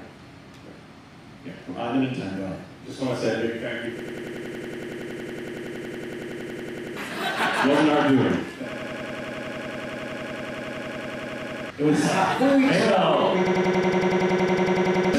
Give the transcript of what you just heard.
Yeah. In the Nintendo. Just want to say a big thank you Wasn't our doing It was. well, we, told, we That's,